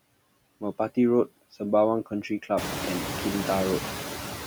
Merpati Road Sembawang Country Club and Kinta Road